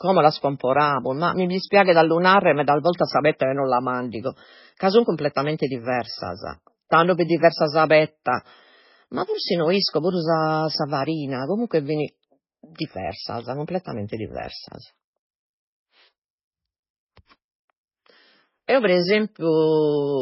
como las comporamus ma mi dispiaghet a lu narrer, meda 'oltas sa petta eo non la mandigo, ca sun cumpletamente diversas. Tando fit diversa sa petta, ma forsis no isco puru sa sa farina, comunque fin diversas cumpletamente diversas. Eo pre esempiu